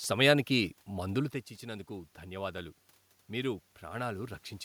సమయానికి మందులు తెచ్చి ఇచ్చినందుకు ధన్యవాదాలు. మీరు ప్రాణాలు రక్షించారు.